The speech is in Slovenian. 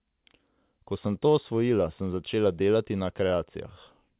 Ko sem to osvojila, sem začela delati na kreacijah.